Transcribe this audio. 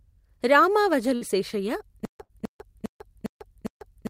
Ramavajhala Seshayya